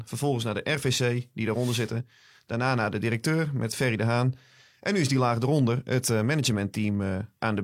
Vervolgens naar de RVC, die daaronder zitten. Daarna naar de directeur met Ferry de Haan. En nu is die laag eronder het uh, managementteam eh, aan de